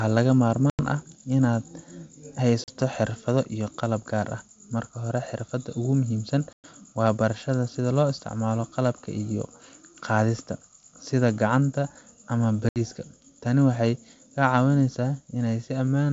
waxaa lagama maarmaan ah in aad haysato xirfado iyo qalab gaar ah. Marka hore, xirfadda ugu muhiimsan waa barashada sida loo isticmaalo qalabka biyo qaadista, sida gacanka ama bariiska. Tani waxay kaa caawinaysaa inaad si ammaan